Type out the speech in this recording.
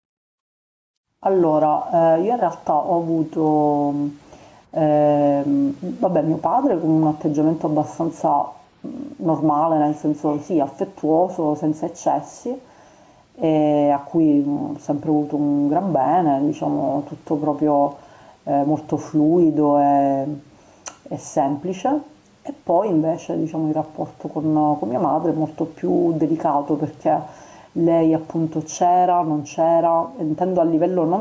Allora, eh, io in realtà ho avuto, ehm, vabbè, mio padre con un atteggiamento abbastanza mh, normale, nel senso sì, affettuoso, senza eccessi, e a cui mh, ho sempre avuto un gran bene, diciamo, tutto proprio eh, molto fluido e, e semplice. E poi invece, diciamo, il rapporto con, con mia madre è molto più delicato perché lei appunto c'era, non c'era, intendo a livello non